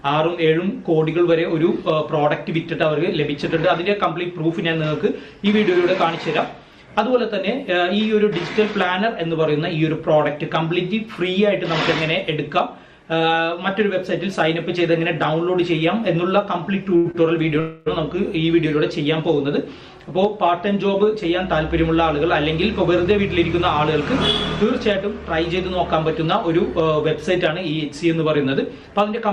ആറും ഏഴും കോടികൾ വരെ ഒരു പ്രോഡക്റ്റ് വിറ്റിട്ട് അവർക്ക് ലഭിച്ചിട്ടുണ്ട് അതിൻ്റെ കംപ്ലീറ്റ് പ്രൂഫ് ഞാൻ നിങ്ങൾക്ക് ഈ വീഡിയോയിലൂടെ കാണിച്ചു തരാം അതുപോലെ തന്നെ ഈ ഒരു ഡിജിറ്റൽ പ്ലാനർ എന്ന് പറയുന്ന ഈ ഒരു പ്രോഡക്റ്റ് കംപ്ലീറ്റ്ലി ഫ്രീ ആയിട്ട് നമുക്ക് എങ്ങനെ എടുക്കാം മറ്റൊരു വെബ്സൈറ്റിൽ സൈൻ അപ്പ് ചെയ്ത് എങ്ങനെ ഡൗൺലോഡ് ചെയ്യാം എന്നുള്ള കംപ്ലീറ്റ് ട്യൂട്ടോറിയൽ വീഡിയോ നമുക്ക് ഈ വീഡിയോയിലൂടെ ചെയ്യാൻ പോകുന്നത് അപ്പോൾ പാർട്ട് ടൈം ജോബ് ചെയ്യാൻ താല്പര്യമുള്ള ആളുകൾ അല്ലെങ്കിൽ ഇപ്പോൾ വെറുതെ വീട്ടിലിരിക്കുന്ന ആളുകൾക്ക് തീർച്ചയായിട്ടും ട്രൈ ചെയ്ത് നോക്കാൻ പറ്റുന്ന ഒരു വെബ്സൈറ്റ് ആണ് ഈ എച്ച് സി എന്ന് പറയുന്നത് അപ്പോൾ അതിൻ്റെ